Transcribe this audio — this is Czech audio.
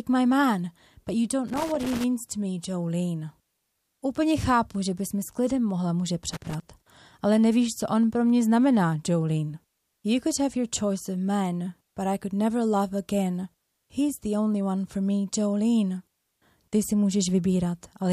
my man, but you don't know what he means to me, Jolene. Úplně chápu, že bys mi s klidem mohla muže přeprat, ale nevíš, co on pro mě znamená, Jolene. You could have your choice of men, but I could never love again. He's the only one for me, Jolene. Ty si můžeš vybírat, ale